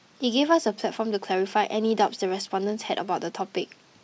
it gave us a platform to clarify any doubts the respondents had about the topic